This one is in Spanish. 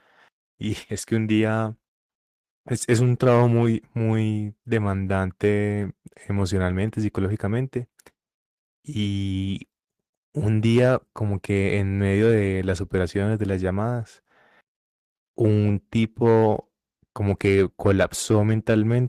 y es que un día es, es un trabajo muy, muy demandante emocionalmente, psicológicamente y un día como que en medio de las operaciones, de las llamadas, un tipo como que colapsó mentalmente,